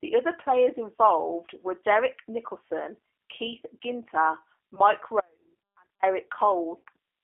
The other players involved were, Derrek Nicholson, Keith Ginter, Mike Eric Cole.